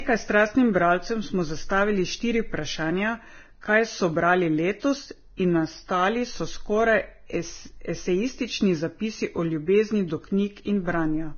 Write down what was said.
Nekaj strastnim bralcem smo zastavili štiri vprašanja, kaj so brali letos, in nastali so skoraj esejistični zapisi o ljubezni do knjig in branja.